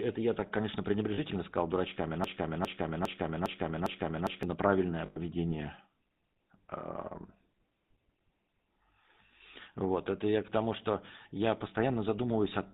это я так, конечно, пренебрежительно сказал дурачками. На правильное поведение. Э, вот, это я к тому, что я постоянно задумываюсь о